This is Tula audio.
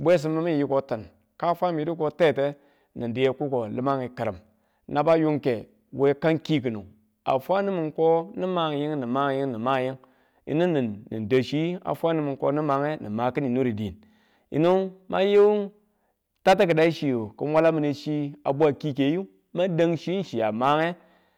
bwesimmu yiko ti̱n ka famidu ko tete ni diye kuko limang ki̱rim naba yunke we ka̱n kikunu a fwa nimin ko nimangyin, nimangyin, nimangyin yini nin u dau chi a fwanimin ko ni mange ni dau ki̱ni nir diin yin mayiyu tattikachiu ki mwalamine chi a bwa kikeyu mada̱n chichiya mange